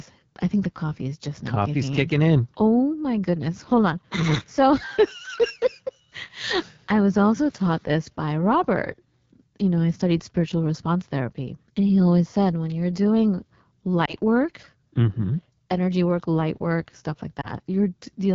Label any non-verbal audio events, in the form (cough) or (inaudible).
i think the coffee is just now coffee's kicking in. in oh my goodness hold on (coughs) so (laughs) I was also taught this by Robert. You know, I studied spiritual response therapy, and he always said when you're doing light work, mm-hmm. energy work, light work, stuff like that, you're t- dealing